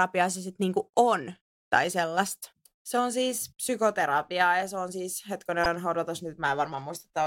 terapiaa se sitten niinku on tai sellaista. Se on siis psykoterapiaa ja se on siis, hetkonen, odotus nyt, mä en varmaan muista tätä